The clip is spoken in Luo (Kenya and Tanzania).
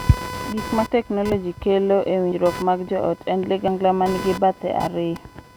Gik ma teknoloji kelo e winjruok mag joot en ligangla ma nigi bathe ariyo.